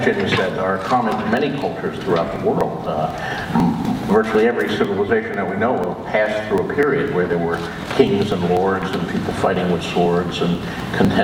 legends that are common to many cultures throughout the world. Uh, virtually every civilization that we know of passed through a period where there were kings and lords and people fighting with swords and contending